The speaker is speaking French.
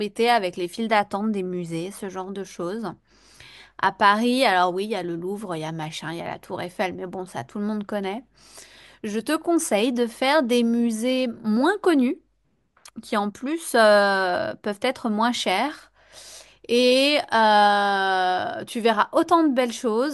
t'embêter avec les files d'attente des musées, ce genre de choses. À Paris, alors oui, il y a le Louvre, il y a machin, il y a la Tour Eiffel, mais bon, ça tout le monde connaît. Je te conseille de faire des musées moins connus, qui en plus euh, peuvent être moins chers, et euh, tu verras autant de belles choses